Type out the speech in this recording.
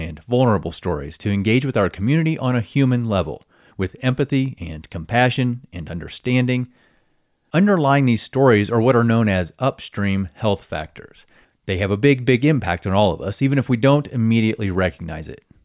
and vulnerable stories to engage with our community on a human level, with empathy and compassion and understanding. Underlying these stories are what are known as upstream health factors. They have a big, big impact on all of us, even if we don't immediately recognize it.